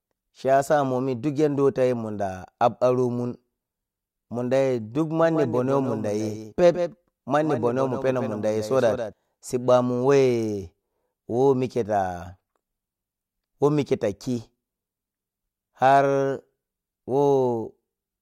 shiya mɓpmi duk yadd who tayi munda cp aromun mundayi duk manni mɓone who mundayi pep manni bone who mum peno mundayi so dat siɓɓamun whe who mike ta who mike ta hu hatr who